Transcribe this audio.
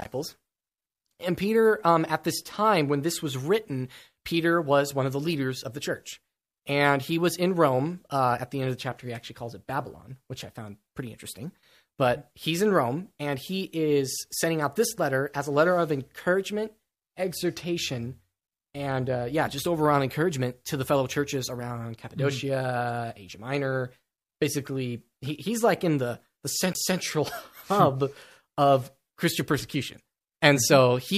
disciples. And Peter, um, at this time when this was written, Peter was one of the leaders of the church and he was in Rome. Uh, at the end of the chapter, he actually calls it Babylon, which I found pretty interesting. But he's in Rome, and he is sending out this letter as a letter of encouragement, exhortation, and uh, yeah, just overall encouragement to the fellow churches around Cappadocia, mm-hmm. Asia Minor. Basically, he, he's like in the the central hub of Christian persecution, and mm-hmm. so